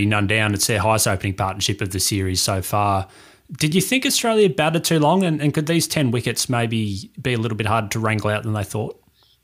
none down. It's their highest opening partnership of the series so far. Did you think Australia batted too long, and, and could these 10 wickets maybe be a little bit harder to wrangle out than they thought?